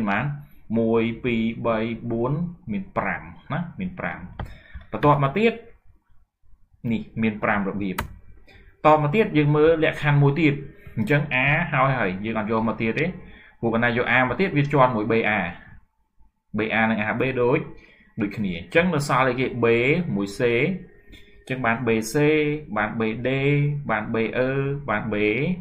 នប្រហែល1 2 3 4មាន5ណាមាន5បន្ទាប់មកទៀតនេះមាន5របៀបតមកទៀតយើងមើលលក្ខខណ្ឌមួយទៀតអញ្ចឹង A ហើយហើយយើងអត់យកមកទៀតទេព្រោះកណ្ណាយក A មកទៀតវាជាន់មួយ BA BA និង AB ដូចដូចគ្នាអញ្ចឹងនៅសល់ឯគេ B មួយ C អញ្ចឹងបាន BC បាន BD បាន BE បាន B